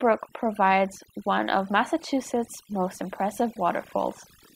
Brook provides one of Massachusetts' most impressive waterfalls.